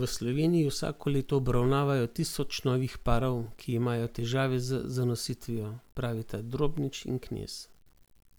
V Sloveniji vsako leto obravnavajo tisoč novih parov, ki imajo težave z zanositvijo, pravita Drobnič in Knez.